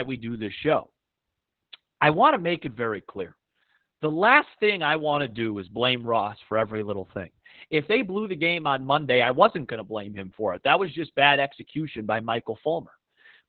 we do this show. I want to make it very clear. The last thing I want to do is blame Ross for every little thing. If they blew the game on Monday, I wasn't going to blame him for it. That was just bad execution by Michael Fulmer.